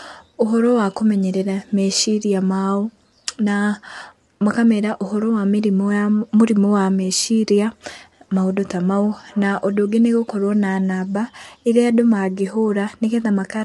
ũhoro wa kũmenyerera meciria mao, na makamera ũhoro wa mĩrimũ ya mũrimũ wa meciria na maũndũ ta maũ. Na ũndũ ũngĩ nĩ gũkorwo na namba ĩrĩa andũ mangĩhũra, nĩgetha